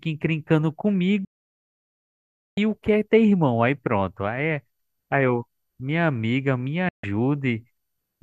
encrencando comigo o que é ter irmão. Aí pronto. Aí, aí eu, minha amiga, me ajude.